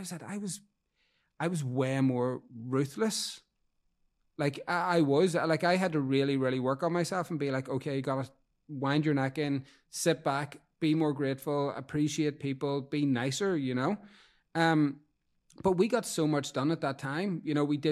was at, I was, I was way more ruthless. Like I, I was, like I had to really, really work on myself and be like, okay, you gotta wind your neck in, sit back, be more grateful, appreciate people, be nicer, you know? Um, but we got so much done at that time. You know, we did